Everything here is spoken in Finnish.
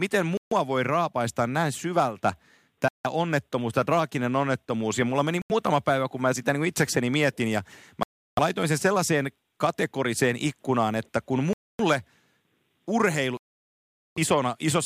miten mua voi raapaista näin syvältä tämä onnettomuus, tämä draakinen onnettomuus. Ja mulla meni muutama päivä, kun mä sitä niin itsekseni mietin ja mä laitoin sen sellaiseen kategoriseen ikkunaan, että kun mulle urheilu isona, isossa